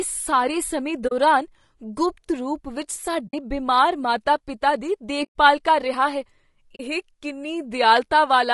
ਸਾਰੇ ਸਮੇਂ ਦੌਰਾਨ ਗੁਪਤ ਰੂਪ ਵਿੱਚ ਸਾਡੇ ਬਿਮਾਰ ਮਾਤਾ ਪਿਤਾ ਦੀ ਦੇਖਭਾਲ ਕਰ ਰਿਹਾ ਹੈ ਇਹ ਕਿੰਨੀ ਦਿਆਲਤਾ ਵਾਲਾ